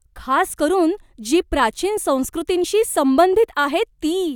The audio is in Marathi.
खास करून जी प्राचीन संस्कृतींशी संबंधित आहेत ती.